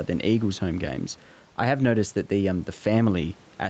than Eagles home games, I have noticed that the um, the family